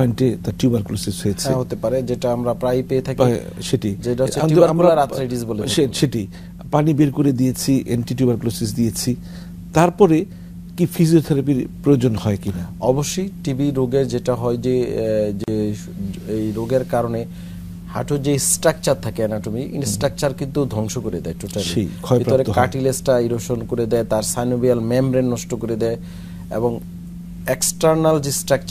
জয়েন্টে তার টিউবারকুলোসিস হয়েছে হ্যাঁ, হতে পারে যেটা আমরা প্রায় পেয়ে থাকি সেটি যেটা হচ্ছে টিউবারকুলার আর্থ্রাইটিস বলে সেটি পানি বের করে দিয়েছি অ্যান্টি টিউবারকুলোসিস দিয়েছি তারপরে কি ফিজিওথেরাপির প্রয়োজন হয় কি না অবশ্যই টিবি রোগের যেটা হয় যে যে এই রোগের কারণে হার্টের যে স্ট্রাকচার থাকে অ্যানাটমি স্ট্রাকচার কিন্তু ধ্বংস করে দেয় টোটালি ভিতরে কার্টিলেজটা ইরোশন করে দেয় তার সাইনোভিয়াল মেমব্রেন নষ্ট করে দেয় এবং এক্সটার্নাল যে স্ট্রাকচার